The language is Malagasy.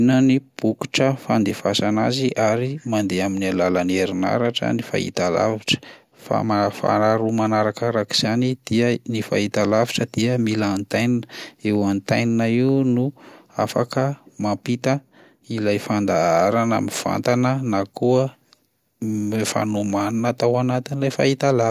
ny bokotra fandefasana azy ary mandeha amin'ny alalan'ny herinaratra ny fahitalavitra, fama- faharoa manarakarak'izany dia ny fahitalavitra dia mila antenne, io antenne io no afaka mampita ilay fandaharana mivantana na koa efa nomanina tao anatin'ilay fahitalavitra.